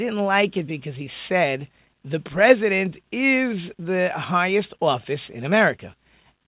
didn't like it because he said the president is the highest office in America.